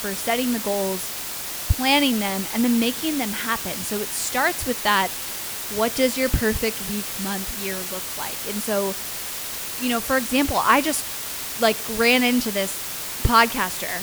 for setting the goals planning them, and then making them happen. So it starts with that what does your perfect week, month, year look like? And so, you know, for example, I just like ran into this podcaster